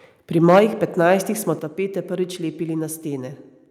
Pri mojih petnajstih smo tapete prvič lepili na stene.